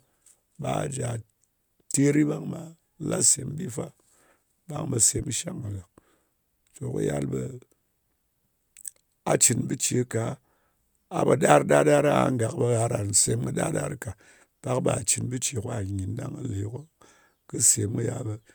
ɓa teri, ɓang ɓa la sèm bi fa. Ɓang be sem shang gha gàk. To, kɨ yal ɓe a cɨn bɨ ce ka, a pò ɗar ka ɗar-ɗar aha gak, ɓe gha karan sem ka ɗar-ɗar ka. Pak ɓa cɨn bɨ ce kwa nyin ɗang kɨ le kɨ sem kɨ ya ɓe